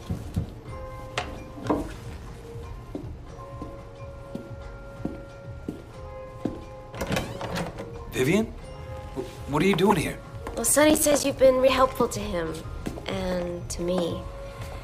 Vivienne? What are you doing here? Well, Sonny says you've been really helpful to him and to me.